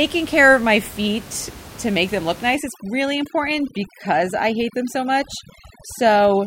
taking care of my feet to make them look nice it's really important because I hate them so much. So,